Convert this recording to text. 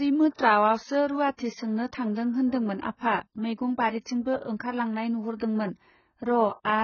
मोत्रावासो रूवाथि सोंनो थांनो होन्दोंमोन आफा मैगं बारिथिंबो ओंखार लांनाय नुहरदोंमोन र आ